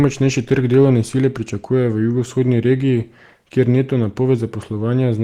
Najmočnejši trg delovne sile pričakujejo v jugovzhodni regiji, kjer neto napoved zaposlovanja